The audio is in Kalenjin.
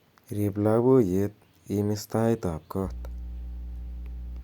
rip loboyet imis tait ab koot